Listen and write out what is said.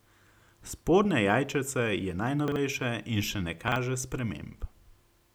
Spodnje jajčece je najnovejše in še ne kaže sprememb.